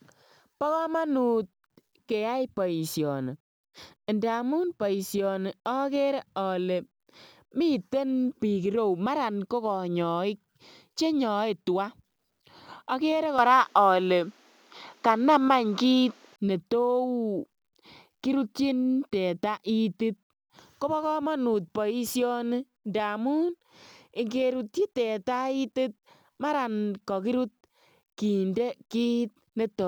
Bokomonut keyai boisioni ndamun boisioni okeree ole miten bik ireu maran kokonyoik chenyoe twaa, okere ole kanam any kit netou kirutchin teta itit, kobo komonut boisioni ndamun ingerutchi teta itit maran okot kondee kit